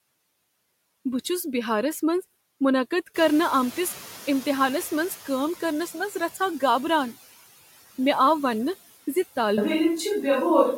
بہٕ چھس بہارس منٛز منعقد کرنہٕ آمتس امتحانس منز کٲم کرنس منٛز رژھاہ گابران۔ مےٚ آو ونٛنہٕ ز طٲلب علم چھِ بے بوَر۔